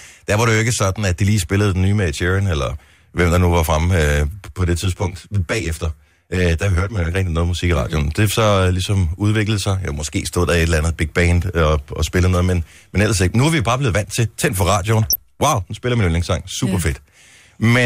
der var det jo ikke sådan, at de lige spillede den nye med Sharon, eller hvem der nu var fremme øh, på det tidspunkt, bagefter. Øh, der hørte man jo ikke rigtig noget musik i radioen. Det så øh, ligesom udviklet sig. Jeg måske stod der et eller andet big band øh, og, spillede noget, men, men ellers ikke. Nu er vi bare blevet vant til, tænd for radioen. Wow, nu spiller min yndlingssang. Super fedt. Ja. Men